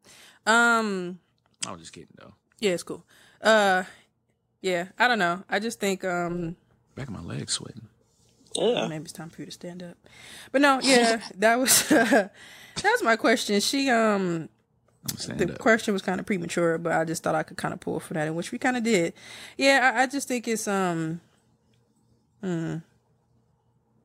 Um, i was just kidding though. Yeah, it's cool. Uh, yeah, I don't know. I just think um, back of my legs sweating. Yeah. Maybe it's time for you to stand up. But no, yeah, that was that was my question. She um the up. question was kind of premature, but I just thought I could kind of pull from that, and which we kind of did. Yeah, I, I, just think it's um, mm,